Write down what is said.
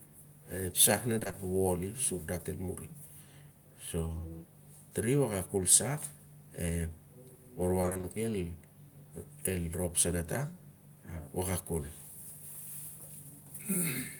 Ep sah dat wol i surdat el muri. Tare i waka kol sa warwar anak el rop sa gata, waka kol.